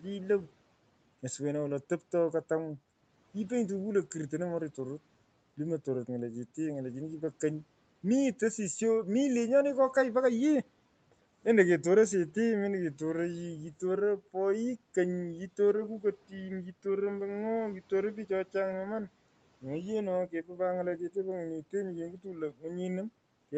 chi yilaw. tesuwena wolo topto katamg’u. yipenyi tukukuu tono mori tororot. limei tororot ng’alechete ng’alechini kipo kony. mi tosisyo mi lenyoni kokai mpake yee. endo ketor asate. Mendo ketor ayii. kitoro poyi kony. kitoro kukatin. kitoro ombo ng’o kitoro pich cho chony nyoman. nyo yee no. kepo pat ng’alechete po ngwnyinetenyi kenyuto lo. ngwanyini